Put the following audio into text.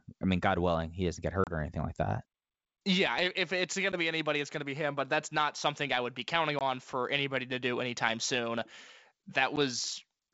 I mean, God willing, he doesn't get hurt or anything like that. Yeah, if it's going to be anybody, it's going to be him, but that's not something I would be counting on for anybody to do anytime soon. That was,